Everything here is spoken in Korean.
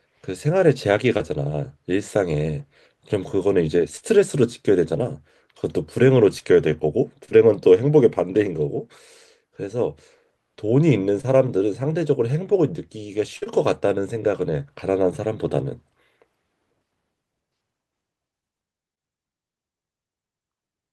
그 생활에 제약이 가잖아. 일상에. 그럼 그거는 이제 스트레스로 지켜야 되잖아. 그것도 불행으로 지켜야 될 거고, 불행은 또 행복의 반대인 거고. 그래서 돈이 있는 사람들은 상대적으로 행복을 느끼기가 쉬울 것 같다는 생각은 해. 가난한 사람보다는.